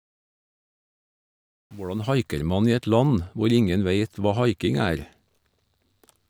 Hvordan haiker man i et land hvor ingen veit hva haiking er?